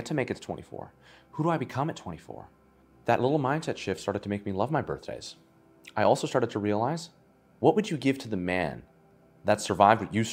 to make it to 24? Who do I become at 24? That little mindset shift started to make me love my birthdays. I also started to realize what would you give to the man that survived what you